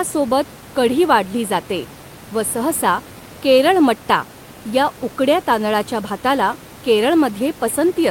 भातासोबत कढी वाढली जाते व सहसा 'केरळ मट्टा' या उकड्या तांदळाच्या भाताला केरळमध्ये पसंती